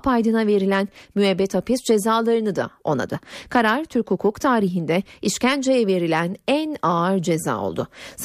Apaydın'a verilen müebbet hapis cezalarını da onadı. Karar Türk hukuk tarihinde işkenceye verilen en ağır ceza oldu.